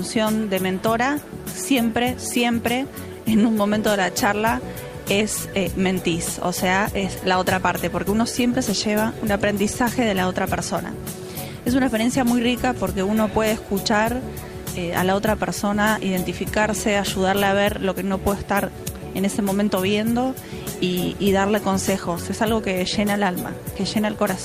función de mentora, siempre, siempre, en un momento de la charla, es eh, mentís, o sea, es la otra parte, porque uno siempre se lleva un aprendizaje de la otra persona. Es una experiencia muy rica porque uno puede escuchar eh, a la otra persona, identificarse, ayudarle a ver lo que no puede estar en ese momento viendo y darle consejos. Es algo que llena el alma, que llena el